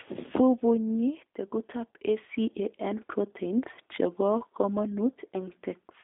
Bubunyi tekutab ACAN proteins chebo komonut en